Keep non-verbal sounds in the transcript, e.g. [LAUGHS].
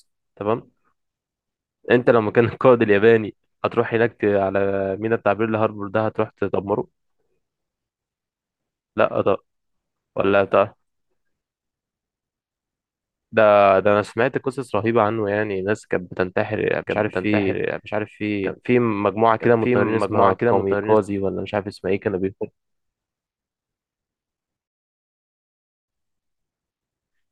أصلا تمام أنت لو مكان [LAUGHS] القائد الياباني هتروح هناك ت- على ميناء بتاع بيرل هاربور ده هتروح تدمره لا طب ولا طب ده ده أنا سمعت قصص رهيبة عنه يعني ناس كانت بتنتحر يعني، مش عارف في كان في مجموعة كده من الطيارين اسمها كاميكازي ولا مش عارف اسمها ايه كانوا بيكون